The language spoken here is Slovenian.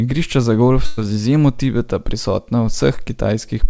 Igrišča za golf so z izjemo Tibeta prisotna v vseh kitajskih